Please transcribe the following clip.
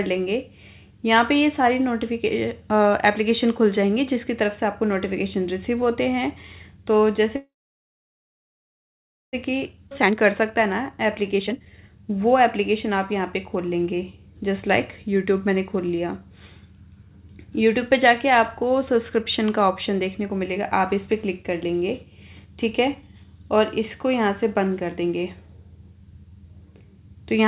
लेंगे यहाँ पे ये सारी नोटिफिकेशन एप्लीकेशन खुल जाएंगे जिसकी तरफ से आपको नोटिफिकेशन रिसीव होते हैं तो जैसे कि सेंड कर सकता है ना एप्लीकेशन वो एप्लीकेशन आप यहाँ पे खोल लेंगे जस्ट लाइक यूट्यूब मैंने खोल लिया यूट्यूब पे जाके आपको सब्सक्रिप्शन का ऑप्शन देखने को मिलेगा आप इस पर क्लिक कर लेंगे ठीक है और इसको यहाँ से बंद कर देंगे तो यहाँ